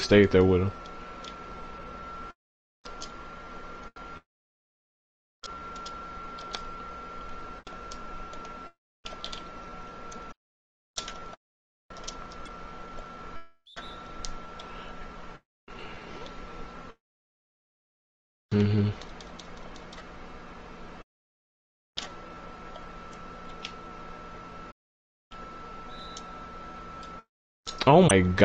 stayed there with him. my